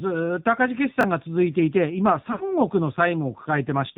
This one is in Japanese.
ずっと赤字決算が続いていて今3億の債務を抱えてまし